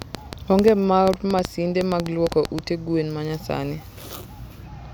onge mar masinde mag lwoko ute gwen ma nyasani.